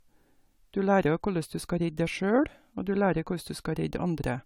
Du lærer òg korleis du skal redde deg sjøl, og du lærer koss du skal redde andre.